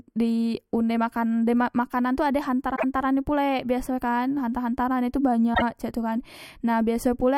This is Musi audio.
di unde makan dem makanan tu ade hantaran hantaran e pulek biaso e kan hantar hantarane tu banyak cak tu kan nah biasoe pulek